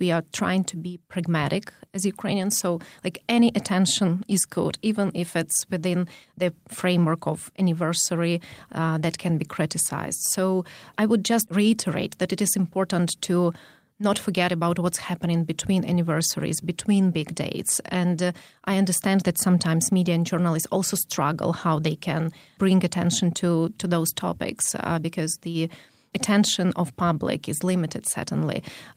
we are trying to be pragmatic as Ukrainians. So, like any attention is good, even if it's within the framework of anniversary uh, that can be criticized. So, I would just reiterate that it is important to not forget about what's happening between anniversaries, between big dates. And uh, I understand that sometimes media and journalists also struggle how they can bring attention to to those topics uh, because the attention of public is limited certainly